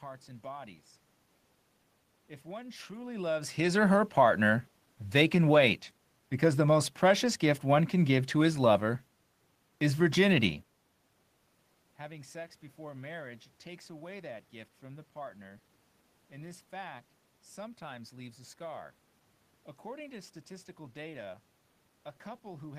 hearts and bodies. If one truly loves his or her partner, they can wait, because the most precious gift one can give to his lover is virginity. Having sex before marriage takes away that gift from the partner, and this fact sometimes leaves a scar. According to statistical data, a couple who